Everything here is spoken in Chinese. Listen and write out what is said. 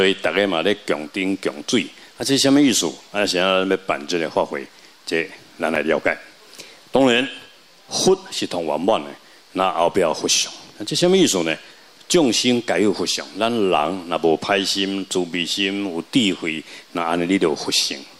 以大家嘛咧强顶强嘴，啊，这什么意思？啊，想要办这个法会，这咱来了解。当然。佛是同圆满的，那后边佛像，那这什么意思呢？众生皆有佛性，咱人若无歹心、慈悲心、有智慧，那安尼你就佛性，